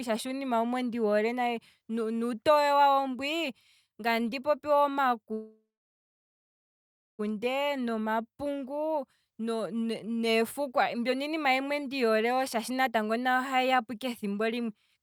shaashi uunima wumwe ndi woole nayi nuutowe wawo mbwii, ngaye andi popi wo omakunde, omapungu neefukwa, mbyono iinima yimwe ndi yihole shaashi nayo natango ohayi yapo ike ethimbo limwe,